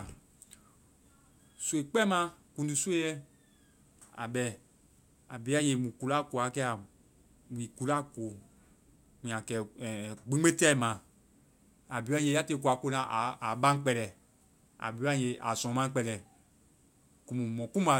Soii kpɛma, kuŋdu soiiɛ, a bɛ. A bi wae nge mui kuula ko wa kɛ aɔ. Mui kuola ko mui a kɛ ɛ ɛ gbeŋgbe tɛma. A bi wae nge, ya tiie kua ko na, a- a baŋ kpɛlɛ. A bi wae nge a sɔŋ ma kpɛlɛ. Ko mu mɔ kuŋba